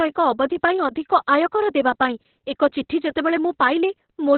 ଏକ ଅବଧି ପାଇଁ ଅଧିକ ଆୟକର ଦେବା ପାଇଁ ଏକ ଚିଠି ଯେତେବେଳେ ମୁଁ ପାଇଲି, ମୋ